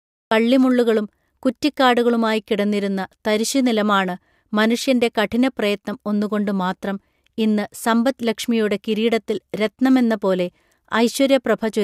കള്ളിമുള്ളുകളും കുറ്റിക്കാടുകളുമായിക്കിടന്നിരുന്ന തരിശുനിലമാണ് മനുഷ്യന്റെ കഠിനപ്രയത്നം ഒന്നുകൊണ്ടു മാത്രം ഇന്ന് സമ്പദ് ലക്ഷ്മിയുടെ കിരീടത്തിൽ രത്നമെന്ന പോലെ ഐശ്വര്യപ്രഭ